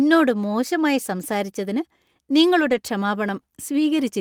എന്നോട് മോശമായി സംസാരിച്ചതിനു നിങ്ങളുടെ ക്ഷമാപണം സ്വീകരിച്ചിരിക്കുന്നു.